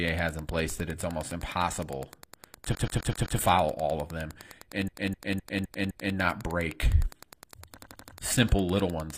has in place that it's almost impossible to follow all of them and not break simple little ones